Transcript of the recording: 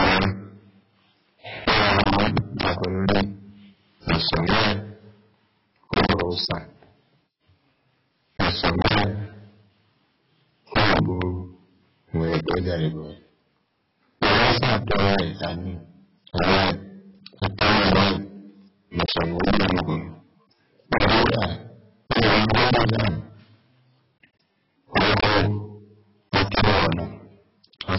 am. eromo am. eromo. am agọnọ ni na ọsọm we-e- uru uma ọrọk usang na ọsọm wẹ uru ubo nwẽd ẹgbẹgẹ ejara ẹgbẹgẹ den emo asang aton yẹ anyi ni, anye aton ni anyẹ na ọsọm wẹ umani ugọnọ emo ma adoro are-a-uromo am gwọ anye jẹ gangẹ gọbọ gọbọ akẹ emo wa nang